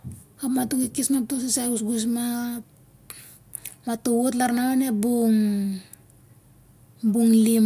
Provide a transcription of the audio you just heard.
ap mato ki kes mato sasai gosgos ma ap mato wot larna onep bung lim